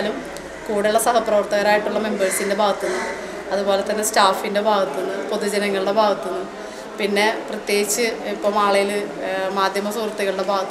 കൂടെയുള്ള സഹപ്രവർത്തകരായിട്ടുള്ള മെമ്പേഴ്സിൻ്റെ ഭാഗത്തുനിന്ന് അതുപോലെ തന്നെ സ്റ്റാഫിൻ്റെ ഭാഗത്തുനിന്ന് പൊതുജനങ്ങളുടെ ഭാഗത്തുനിന്ന് പിന്നെ പ്രത്യേകിച്ച് ഇപ്പം ആളിൽ മാധ്യമ സുഹൃത്തുക്കളുടെ